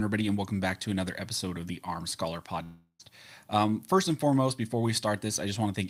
everybody? And welcome back to another episode of the Armed Scholar Podcast. Um, first and foremost, before we start this, I just want to thank